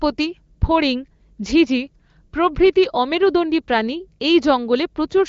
ফড়িং, ঝিঁঝিঁ প্রভৃতি অমেরুদণ্ডী প্রাণী এই জঙ্গলে প্রচুর